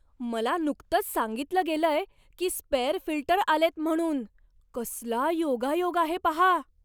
मला नुकतंच सांगितलं गेलंय की स्पेअर फिल्टर आलेत म्हणून. कसला योगायोग आहे पहा!